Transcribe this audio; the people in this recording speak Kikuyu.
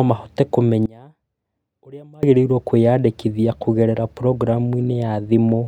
mahote kũmenya ũrĩa magĩrĩirwo kũĩnyandĩkithia kũgerera purongiramu ya thimũ.